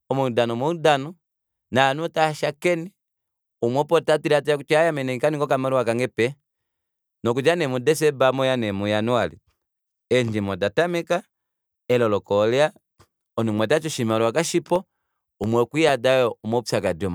omaudano omaudano novanhu otava shakene umwe opo tadilaadila kutya aaye ame nandi kaninge okamaliwa kange pee nokudja nee mu december omo ohaya nee muu januali eendima oda tameka eloloko oleya omunhu umwe otati oshimaliwa kashipo umwe okweliyada yoo omaupyakadi